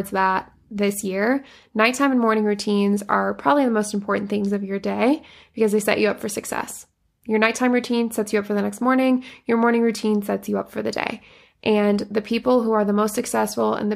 that this year. Nighttime and morning routines are probably the most important things of your day because they set you up for success. Your nighttime routine sets you up for the next morning, your morning routine sets you up for the day. And the people who are the most successful and the